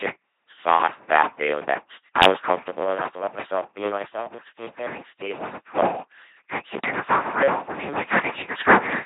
sauce that day was that I was comfortable enough to let myself be myself with Steve there, and Steve was a pro, at keeping us on the rails. I mean, like I think he described it